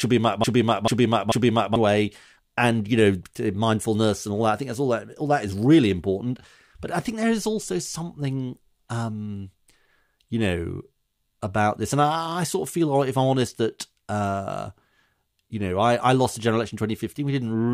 should anyway, and you know, mindfulness and all that. I think that's all that all that is really important. But I think there is also something, um, you know, about this, and I, I sort of feel, if I'm honest, that. Uh, you know, I, I lost the general election 2015. We didn't